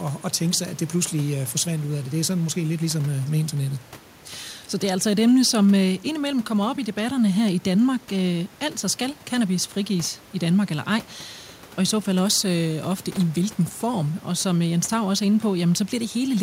at tænke sig, at det pludselig øh, forsvandt ud af det. Det er sådan måske lidt ligesom øh, med internettet. Så det er altså et emne, som øh, indimellem kommer op i debatterne her i Danmark. Altså skal cannabis frigives i Danmark eller ej? og i så fald også øh, ofte i hvilken form. Og som øh, Jens Tav også er inde på, jamen, så bliver det hele